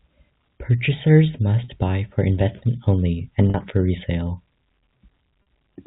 Purchasers must buy for investment only, and not for resale.